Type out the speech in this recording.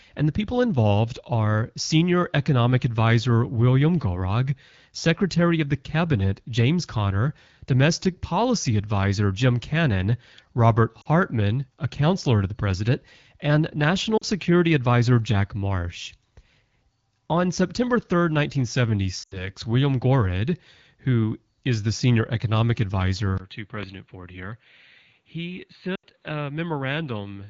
and the people involved are Senior Economic Advisor William Gorog, Secretary of the Cabinet James Connor, Domestic Policy Advisor Jim Cannon, Robert Hartmann, a counselor to the President, and National Security Advisor Jack Marsh. On September 3, 1976, William Gorog, who is the senior economic advisor to President Ford here, he sent a memorandum